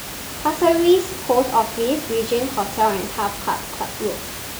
Pasir Ris Post Office Regin Hotel and Turf Club Club Road